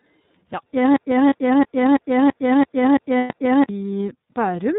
Ja, i Bærum.